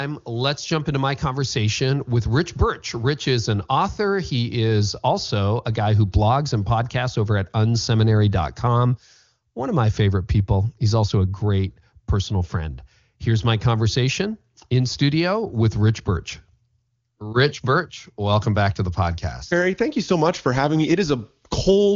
let's jump into my conversation with Rich Birch. Rich is an author. He is also a guy who blogs and podcasts over at unseminary.com. One of my favorite people. He's also a great personal friend. Here's my conversation in studio with Rich Birch. Rich Birch, welcome back to the podcast. Barry, thank you so much for having me. It is a cold,